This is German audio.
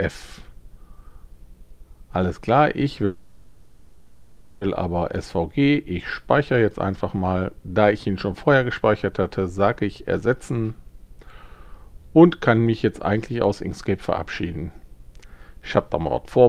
Alles klar, ich will aber SVG. Ich speichere jetzt einfach mal, da ich ihn schon vorher gespeichert hatte, sage ich ersetzen und kann mich jetzt eigentlich aus Inkscape verabschieden. Ich habe da mal was